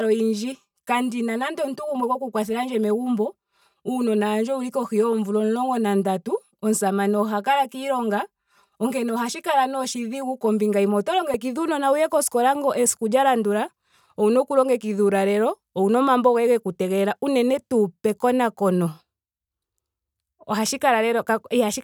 oyindji. Kandina nando omuntu gumwe goku kwathelandje megumbo uunona wandje wuli kohi yoomvula omulongo na ndatu. omusamane oha kala kiilonga. onkene ohashi kala nee oshidhigu kombinga yimwe oto longekidha uunona wuye koskola esiku lya landula. owuna oku longekidha uulalelo. owuna omambo goye geku tegelela. unene tuu pekonakono ohashi kala lela. ihashi